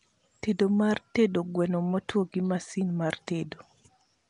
tedo mar tedo gweno motwo gi masin mar tedo